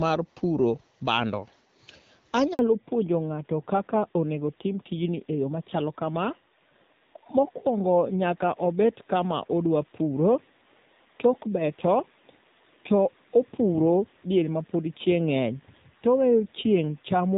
mar puro bando. Anyalo puonjo ng'ato kaka onego otim tijni e yo machalo kama. Mokwongo nyaka obet kama odwa puro. Tok beto, to opuro diere ma pod ching' ng'eny toweyo chieng' chamo